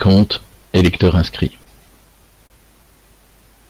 compte électeurs inscrits.